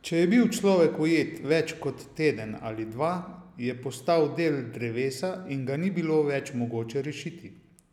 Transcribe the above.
Če je bil človek ujet več kot teden ali dva, je postal del drevesa in ga ni bilo več mogoče rešiti.